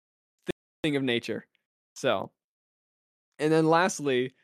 thing of nature. So, and then lastly,